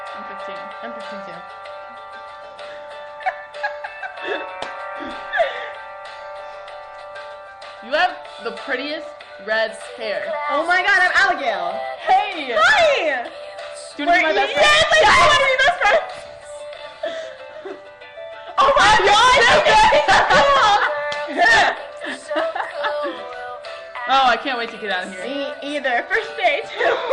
I'm 15. I'm 15 too you have the prettiest red hair. Oh my god, I'm Abigail. Hey! Hi! Do you want to be my best friend? Yes, I do want to be best friend! oh my god! oh, I can't wait to get out of here. Me either. First day, too.